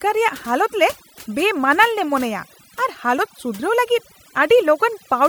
ᱨᱮᱭᱟᱜ ᱦᱟᱞᱚᱛ ᱞᱮ ᱵᱮᱼᱢᱟᱱᱟᱱ ᱞᱮ ᱢᱚᱱᱮᱭᱟ ᱟᱨ ᱦᱟᱞᱚᱛ ᱥᱩᱫᱷᱨᱟᱹᱣ ᱞᱟᱹᱜᱤᱫ ᱟᱹᱰᱤ ᱞᱚᱜᱚᱱ ᱯᱟᱹᱣᱲᱤ